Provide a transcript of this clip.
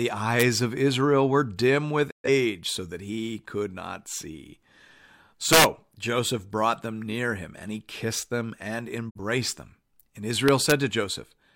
the eyes of Israel were dim with age, so that he could not see. So Joseph brought them near him, and he kissed them and embraced them. And Israel said to Joseph,